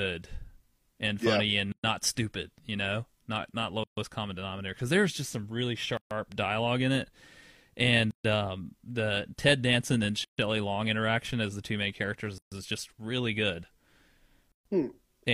good and funny and not stupid, you know not not lowest common denominator because there's just some really sharp dialogue in it and um, the ted danson and shelley long interaction as the two main characters is just really good hmm.